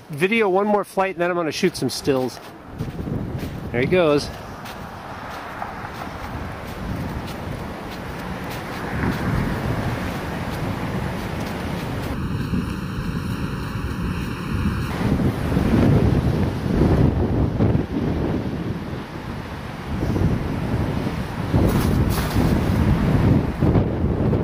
video one more flight and then I'm gonna shoot some stills. There he goes.